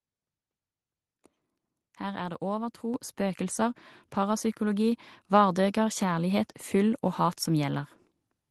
Her er det overtro, spøkelser, parapsykologi, vardøger, kjærlighet, fyll og hat som gjelder.